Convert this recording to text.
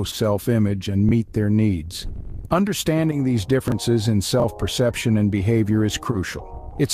self-image and meet their needs. Understanding these differences in self-perception and behavior is crucial. It's